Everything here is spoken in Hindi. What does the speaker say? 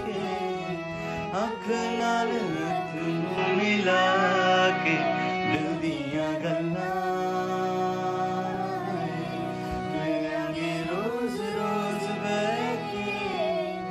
अख नाल अख मिला के दिल दिया गल्ला